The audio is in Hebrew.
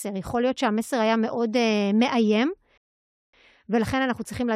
יכול להיות שהמסר היה מאוד מאיים, ולכן אנחנו צריכים